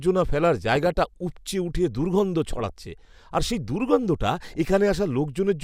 আবর্জনা ফেলার জায়গাটা উপচে উঠে দুর্গন্ধ ছড়াচ্ছে আর সেই দুর্গন্ধটা এখানে আসা লোকজনের